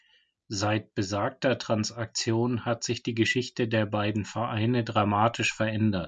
Seit besagter Transaktion hat sich die Geschichte der beiden Vereine dramatisch verändert.